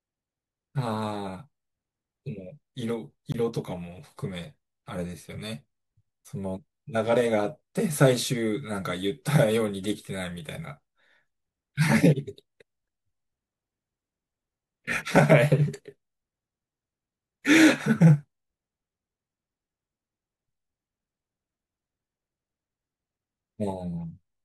ああ、でも、色、色とかも含め、あれですよね。その流れがあって、最終、なんか言ったようにできてないみたいな。はい。はい。も